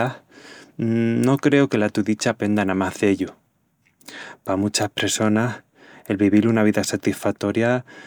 No creu que la tu dicha penda namás d'ellu. Pa muchas pressonas el vivil una vida satisfatoria